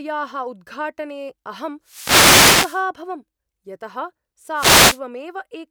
उद्घाटने अहं विस्मितः अभवं, यतः सा पूर्वमेव